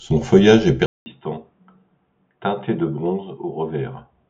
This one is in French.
Son feuillage est persistant, teinté de bronze au revers.